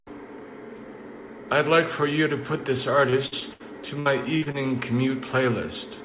I'd like for you to put this artist to my Evening Commute playlist.